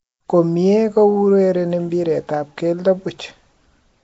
komie ko urereni mbiret ak keldo puch